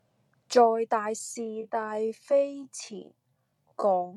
在大事大非前港